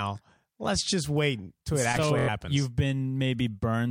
Let's just wait till it So actually happens. You've been maybe burned